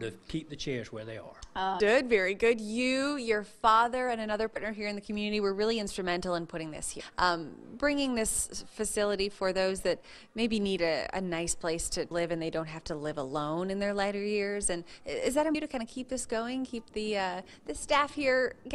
to keep the chairs where they are. Understood. Very good. You, your father, and another partner here in the community were really instrumental in putting this here, um, bringing this facility for those that maybe need a, a nice place to, to live and they don't have to live alone in their later years. And is that you to kind of keep this going, keep the uh, the staff here